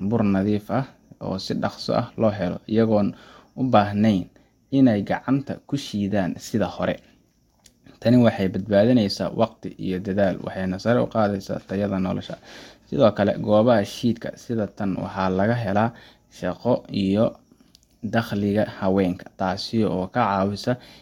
bur nadiif ah oo si dhakhso ah loo helo, iyagoon u baahnayn inay gacanta ku shiidaan sida hore. Tani waxay badbaadineysaa waqti iyo dadaal, waxayna sare u qaadaysaa tayada nolosha. Sidoo kale, goobaha shiidka sida tan waxaa laga helaa shaqo iyo dakhliga haweenka, taasoo ka caawisa